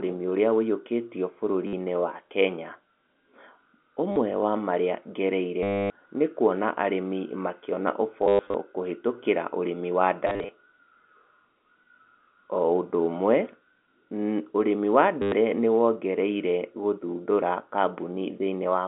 ũrĩmi ũrĩa woiyũkĩtio bũrũrinĩ wa Kenya. Ũmwe wa marĩa ngereire nĩ kuona arĩmi makĩona ũboco kũhĩtũkĩra ũrĩmi wa ndare. Oũndũ ũmwe ũrĩmi wa ndare nĩwongereire gũthundũra kambuni thĩinĩ wa